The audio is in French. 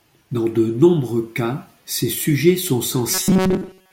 Dans de nombreux cas, ces sujets sont sensibles